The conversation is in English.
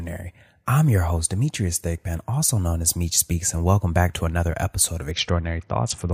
I'm your host, Demetrius Thigpen, also known as Meech Speaks, and welcome back to another episode of Extraordinary Thoughts for the